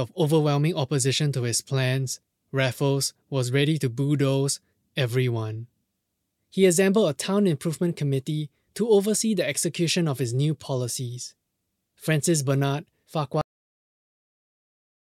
of overwhelming opposition to his plans, Raffles was ready to bulldoze everyone. He assembled a town improvement committee to oversee the execution of his new policies. Francis Bernard, Farquhar's